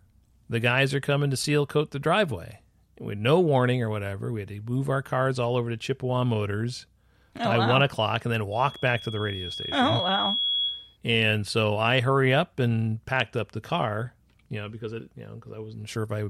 the guys are coming to seal coat the driveway. With no warning or whatever, we had to move our cars all over to Chippewa Motors oh, by wow. one o'clock and then walk back to the radio station. Oh, wow. And so I hurry up and packed up the car, you know, because it, you know, because I wasn't sure if I would